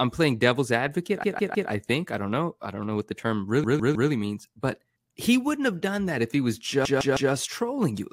I'm playing devil's advocate, I think. I don't know. I don't know what the term really means, but he wouldn't have done that if he was just trolling you.